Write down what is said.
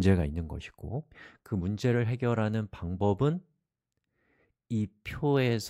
문제가 있는 것이고 그 문제를 해결하는 방법은 이 표에서